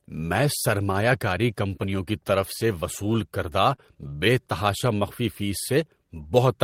میں سرمایہ کاری کمپنیوں کی طرف سے وصول کردہ بے تحاشا مخفی فیس سے بہت